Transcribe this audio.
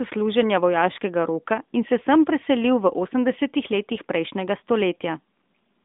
služenja vojaškega roka in se sem preselil v osemdesetih letih prejšnjega stoletja.